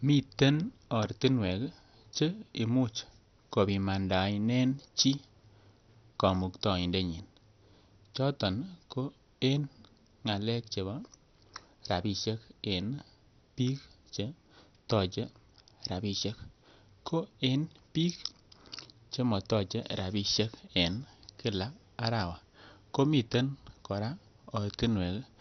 miten ortinwek cheimuche kopimandaenen chi kamuktaindenyin choton ko eng ngalek chepo rabishek en biik chetoche rapishek ko en biik chemotoche rapinik en kila arawa komiten ortinwek